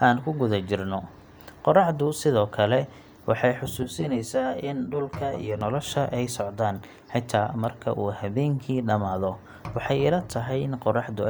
aan ku guda jirno. Qorraxdu sidoo kale waxay xasuusinaysaa in dhulka iyo nolosha ay socdaan, xitaa marka uu habeenkii dhammaado. Waxay ila tahay in qorraxdu